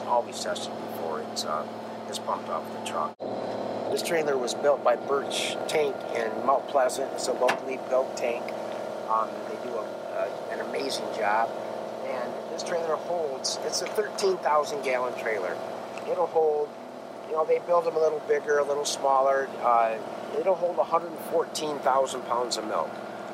always tested before it's uh, is pumped off the truck. This trailer was built by Birch Tank in Mount Pleasant. It's a locally built tank. Um, they do a, an amazing job, and this trailer holds. It's a 13,000 gallon trailer. It'll hold you know, they build them a little bigger, a little smaller. Uh, it'll hold 114,000 pounds of milk.